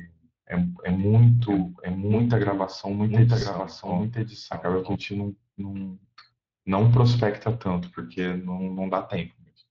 é, é muito, muita gravação, muita edição, então acaba que a gente não, não, não prospecta tanto, porque não, não dá tempo.